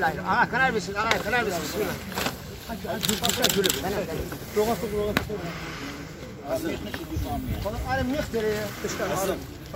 Ana karar versin, ana karar versin. Bismillah. Hadi, hadi, hadi. Sokak, sokak, sokak.